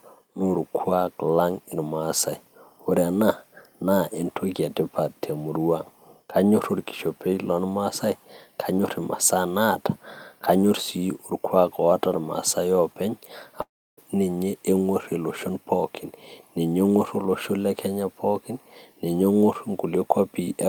na olkuak lang ilmasae, ore ena na entoki etipat temurua, kanyor olkishopei lomasae, kanyorr imasaa naata, kanyor si olkuak loota ilmasae openy, ninye engorr iloshon pooki, ninye engor olosho le kenya pooki, ninye engor ilkulie kuapi